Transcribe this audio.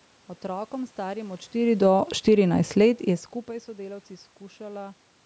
Otrokom, starim od štiri do štirinajst let, je skupaj s sodelavci skušala